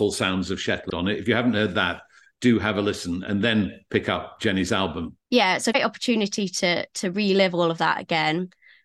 sounds of Shetland on it. If you haven't heard that, do have a listen and then pick up Jenny's album. Yeah, it's a great opportunity to to relive all of that again.